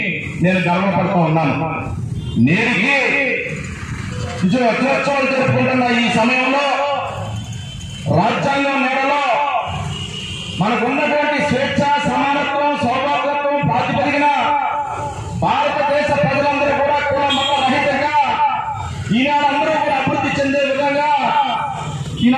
నేను గర్వపడుతూ ఉన్నాను నేటికి విజయోత్సవాలు జరుపుకుంటున్న ఈ సమయంలో రాజ్యాంగ మేడలో మనకున్నటువంటి స్వేచ్ఛ సమానత్వం సౌభాగ్యత్వం ప్రాతిపదికన భారతదేశ ప్రజలందరూ కూడా కుల మత రహితంగా ఈనాడు అందరూ కూడా అభివృద్ధి చెందే విధంగా